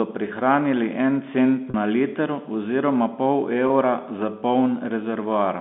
prihranili en cent na liter oziroma pol evra za poln rezervoar.